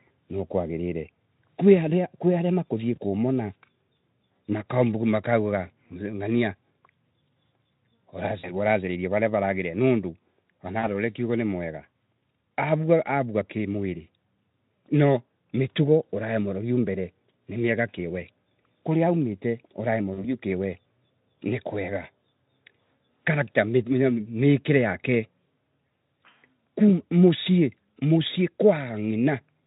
Niukwagirire, kwi aria makuthii kumona makaumb makaugaga, ng’ania uracaririe raria ragirire niundi wana aroretie uguo ni mwega. arua ki mwiri, no mitugo urai muroriu mbere, ni miega ki we. Kuria aumite urai muroriu kiwe, ni kwega. Character miaaa mikire yake, kuu mucii, mucii kwaa ng’inaa.